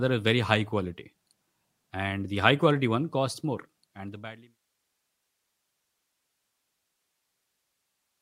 other is very high quality and the high quality one costs more and the badly made one costs less so money is how we determine